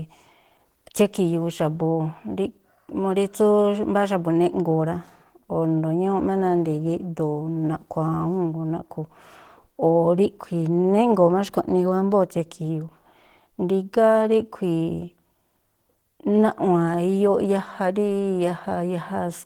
tsiakhi̱yu̱u̱ xa̱bu̱, ríꞌ mú rí tsú mbáá xa̱bu̱ jnéꞌngo̱o̱ rá, o̱ a̱jndo̱o ñúúꞌ má nandi̱i̱ gíꞌdoo̱, naꞌkhu̱ awúu̱n o̱ naꞌkhu̱, o̱ ríꞌkhui̱ jnéꞌngo̱o̱ má xkua̱ꞌnii ú, wámbóo̱ tsiakhi̱yu̱u̱, rígá ríꞌkhui̱ naꞌwa̱a̱n iyooꞌ yaja rí, yaja yaja